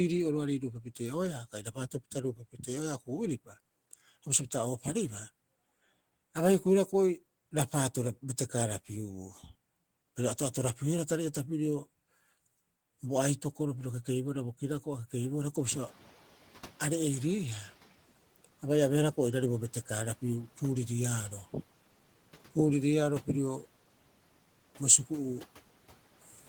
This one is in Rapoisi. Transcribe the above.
riirii'oroarei ruupe pitee'oea kai rapaatopita ruupe pitee'oeaa okuu'iripa, o bisio pita ooparibaa, abai hukuihara hioko'i rapaato betekaarapiubuu. Piro ato'atorapiuihara tari'ata piro bo aitokoro piro kekeibohara bo kirako'o a kekeibohara, hiokoi bisio are'iriia, abai abeehara hiokoi oiraarei bo betekaarapiu puuririaaro. Puririaro pirio bo suku'u